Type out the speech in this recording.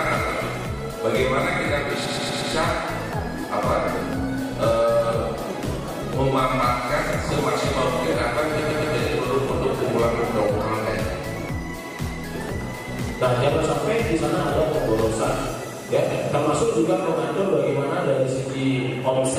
apa? Bagaimana kita bisa apa eh, memanfaatkan semaksimal mungkin apa menjadi produk-produk unggulan lokal Nah jangan sampai di sana ada pemborosan ya termasuk juga mengatur bagaimana dari segi omset